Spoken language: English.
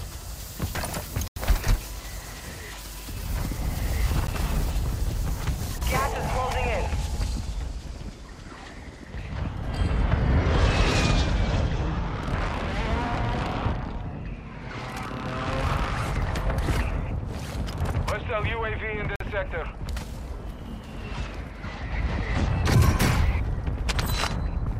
sector.